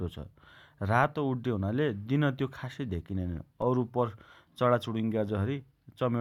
छ । रात उड्डे हुनाले दिन त्यो खासै धेक्किनैन । अरु पस् चणाचुणिङ्गीका जसरी चमेणो